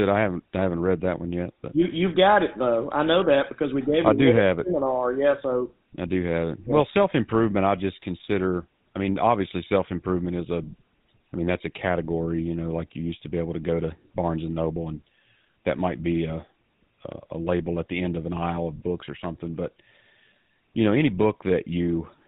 I haven't I haven't read that one yet, but you you've got it though. I know that because we gave. I do have it. Yeah, so I do have it. Well, self improvement, I just consider. I mean, obviously, self improvement is a. I mean, that's a category. You know, like you used to be able to go to Barnes and Noble, and that might be a a, a label at the end of an aisle of books or something. But you know, any book that you